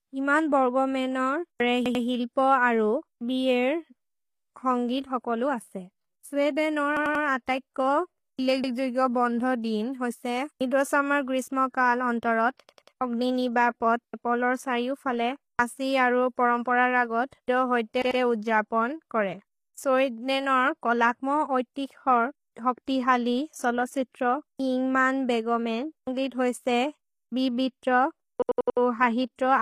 इमन् बोर्गो मेनोर् प्रेहिल्पो अरु बिएर् खोन्गित् होकोलु असे। सुएदेनो अतैक्को हिलेग्जुगो बोन्धोदिन् होसे निदोसमर् ग्रिस्मोकल् अन्तोरोत् अग्दिनि बपोत् पोलोर् सयु फले असि अरु परम्पोर रगोत् दो होइते उज्जपोन् कोरे। सुएदेनो कोलक्मो ओइतिक् होर् होक्ति हलि सलसित्रो इमन् बेगोमेन् होन्गित् होसे बिबित्रो ओ हहित्रो